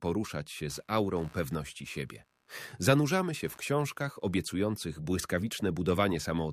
poruszać się z aurą pewności siebie. Zanurzamy się w książkach obiecujących błyskawiczne budowanie samooceny,